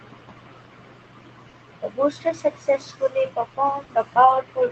The booster successfully performed a powered